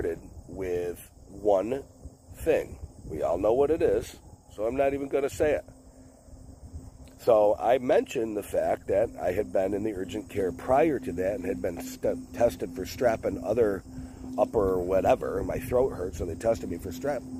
with one thing. We all know what it is, so I'm not even going to say it. So I mentioned the fact that I had been in the urgent care prior to that and had been st- tested for strep and other upper whatever. My throat hurt, so they tested me for strep,